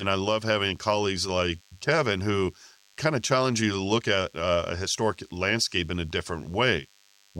And I love having colleagues like Kevin who kind of challenge you to look at uh, a historic landscape in a different way